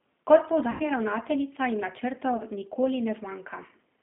Kot poudarja ravnateljica, jim načrtov nikoli ne zmanjka.